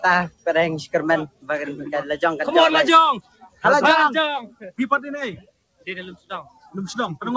kata perang Superman bagai lajong lajang. Kamu lajong. Halajong. Di part ini. Di dalam sedang. Dalam sedang. Penunggu